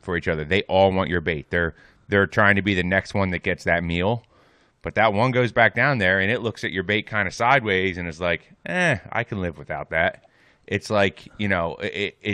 for each other. They all want your bait. They're they're trying to be the next one that gets that meal. But that one goes back down there and it looks at your bait kind of sideways and is like, eh, I can live without that. It's like, you know, it it